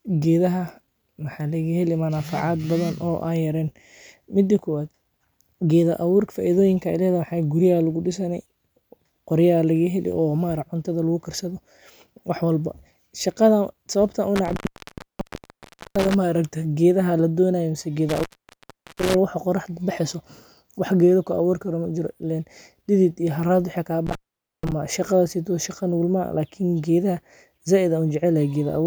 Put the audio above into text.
geedaha maxaa laga heli ma nafacaad badan oo ah yareen. Muddo kuwa gida awoorka faydayinka ay leedahay waxay guriyaal ugu dhisane, qoriyaal laga heli oo maara cuntada lagu ka baxso wax walbo. Shaqada. Sababta uun ma ragtay. Geedaha la doonayo insa gida waxa qorax baxayso wax gida ka awoorka run jiro. Illen didid iyo haraad u hekay mahad shaqada sidoo shaqan bulmaan. Lakiin gida zayd un jeclaa gida